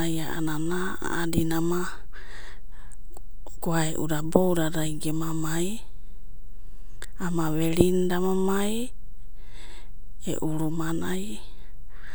a'anana a'adina ama, goaeuda boudadai gema mai, ama varinida ama mai, e'u rumanai,